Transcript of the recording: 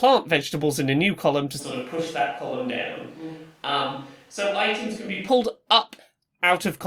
plant vegetables in a new column to sort of push that column down. Mm. Um, so items can be pulled up out of